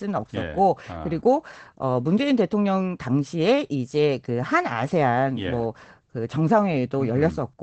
없었고 예. 아. 그리고 어 문재인 대통령 당시에 이제 그 한 아세안 예. 뭐그 정상회의도 음. 열렸었고